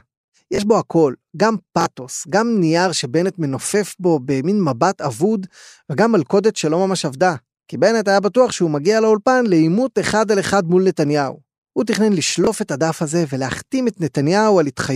יש בו הכל, גם פאתוס, גם נייר שבנט מנופף בו במין מבט אבוד, וגם מלכודת שלא ממש עבדה, כי בנט היה בטוח שהוא מגיע לאולפן לעימות אחד על אחד מול נתניהו. הוא תכנן לשלוף את הדף הזה ולהחתים את נתניהו על